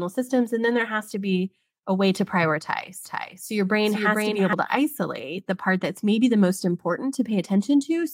systems. And then there has to be a way to prioritize. So your brain has to be able to isolate the part that's maybe the most important to pay attention to